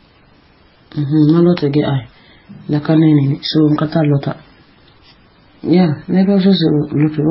Mm, ma luti gee aai, la ka nɛ Nini so n ka tã luta. Yeah, nɛreba zo'e zo'e luti